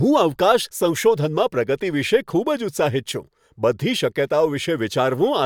હું અવકાશ સંશોધનમાં પ્રગતિ વિશે ખૂબ જ ઉત્સાહિત છું! બધી શક્યતાઓ વિશે વિચારવું